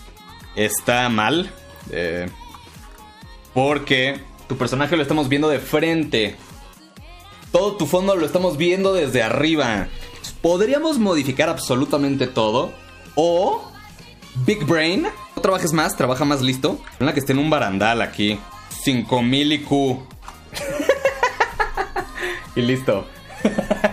está mal. Eh, porque tu personaje lo estamos viendo de frente. Todo tu fondo lo estamos viendo desde arriba. Podríamos modificar absolutamente todo. O Big Brain. No trabajes más, trabaja más listo. En la que esté en un barandal aquí. 5000 Q. y listo.